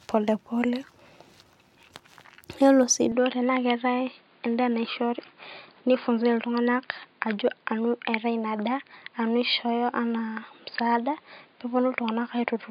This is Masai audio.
pole pole nelo sii duoo tenaa keetae endaa naishoori nifunzae iltunganak ajo anu eetae ina daa anu ishooyo anaa msaada ,peeponu iltunganak aitururo